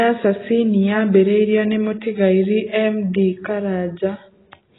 ya Sasini yaambĩrĩirio nĩ mũtigairĩ M. D. Karanja.